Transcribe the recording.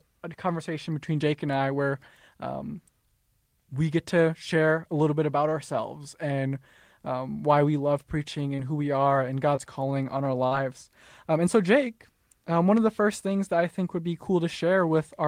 a conversation between Jake and I where um, we get to share a little bit about ourselves and um, why we love preaching and who we are and God's calling on our lives. Um, and so, Jake, um, one of the first things that I think would be cool to share with our